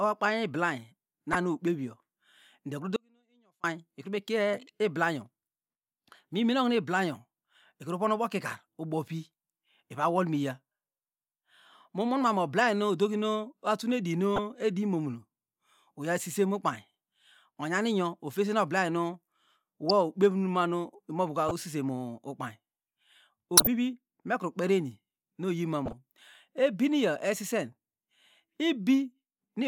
Okpany iblamyn nanu ukpeovyo ndo ekurudoginu fayn ikurukie iblamgo mienin okunu iblanyo ikruvon ubokikar ubovi ivawolmiya mumonmam oblaynu odoginu atunedinu edimo uyasisemu kpanyn onganingo ofiesene oblaynu no ukpeovu ma- a nu imovuka usisemu ukpanyn ovivi numekou kperieni noyimam ebiniyo esisen ibinu